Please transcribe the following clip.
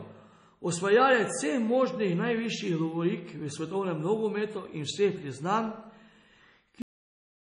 osvajalec vseh možnih najvišjih lovorik v svetovnem nogometu in vseh priznanj, ki